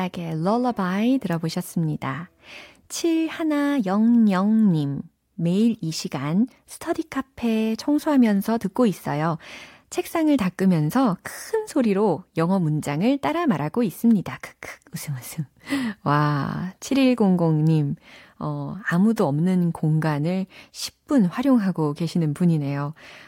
Lullaby 들어보셨습니다. 7100님, 매일 이 시간 스터디 카페 청소하면서 듣고 있어요. 책상을 닦으면서 큰 소리로 영어 문장을 따라 말하고 있습니다. 크크, 웃음 웃음. 와, 7100님. 어, 아무도 없는 공간을 10분 활용하고 계시는 분이네요.